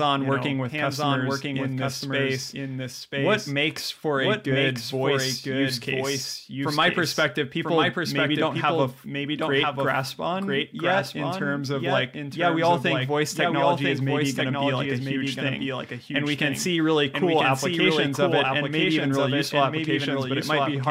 you know, hands on working with customers in this space, what makes for a good voice use case? From my perspective, people maybe don't have a f- great grasp on yet in terms of like, yeah, we all think voice technology is maybe going to be like a huge thing and we can see really cool applications of it and maybe even really useful